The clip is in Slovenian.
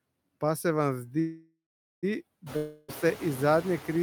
Pa se vam zdi, se iz zadnje